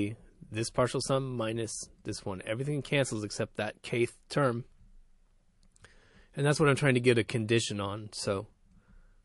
this partial sum minus this one. Everything cancels except that kth term. And that's what I'm trying to get a condition on. So